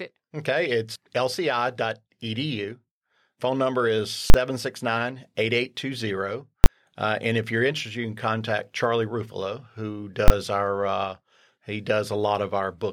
Okay. It's lci edu. Phone number is 769 8820. Uh, and if you're interested, you can contact Charlie Ruffalo, who does our. Uh, he does a lot of our